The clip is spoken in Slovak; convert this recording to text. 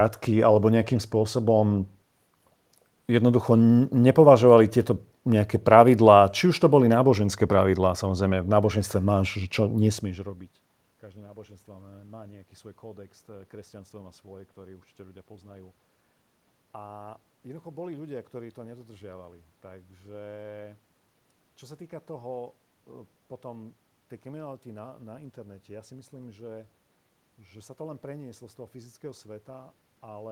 skratky alebo nejakým spôsobom jednoducho nepovažovali tieto nejaké pravidlá, či už to boli náboženské pravidlá, samozrejme, v náboženstve máš, čo nesmieš robiť. Každé náboženstvo má nejaký svoj kódex, kresťanstvo má svoje, ktorý určite ľudia poznajú. A jednoducho boli ľudia, ktorí to nedodržiavali. Takže čo sa týka toho e, potom tej kriminality na, na internete, ja si myslím, že, že sa to len prenieslo z toho fyzického sveta, ale